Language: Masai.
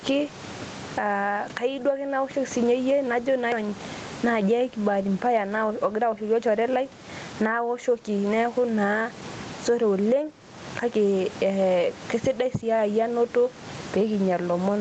aa kayiu duo ake naoshoki sinyeyie najo nai openy najo bahati mbaya olchore lai naoshoki neaku naa sore oleng kake ee kesidai sii aa iyie ainoto pekinya lomon